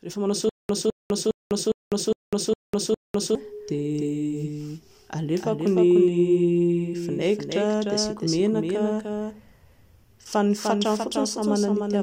Rehefa manao saosy dia alefako ny vinaingitra dia asiako menaka, fa ny fatrany fotsiny no samy manana ny hitiavany